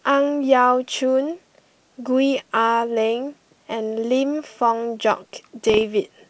Ang Yau Choon Gwee Ah Leng and Lim Fong Jock David